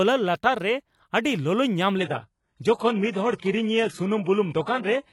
collar ᱞᱟᱛᱟᱨ ᱨᱮ ᱟᱹᱰᱤ ᱞᱚᱞᱚᱧ ᱧᱟᱢ ᱞᱮᱫᱟ ᱡᱚᱠᱷᱚᱱ ᱢᱤᱫᱦᱚᱲ ᱠᱤᱨᱤᱧᱤᱭᱟᱹ ᱥᱩᱱᱩᱢᱼᱵᱩᱞᱩᱝ ᱫᱳᱠᱟᱱ ᱨᱮ